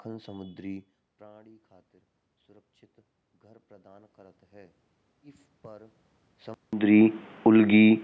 समुद्री प्राणी खातिर सुरक्षित घर प्रदान करत है। इस पर समुद्री अल्गी